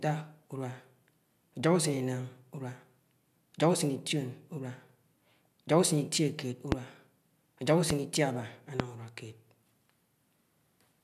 ita unia, ajoho usen una unia, ajoh usen ition unia, ajoho usen itiokeeed unia, ajoho usen itiaba unia.